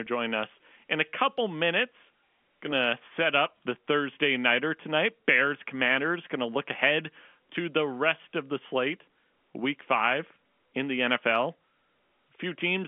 to join us in a couple minutes. Gonna set up the Thursday nighter tonight. Bears Commanders gonna look ahead to the rest of the slate, week five in the NFL. A few teams